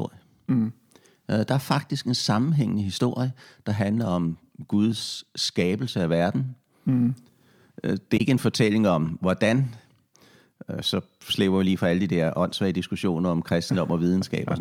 Mm. Øh, der er faktisk en sammenhængende historie, der handler om Guds skabelse af verden. Mm. Øh, det ikke en fortælling om, hvordan øh, så slæber vi lige for alle de der åndssvage diskussioner om kristendom og videnskab og sådan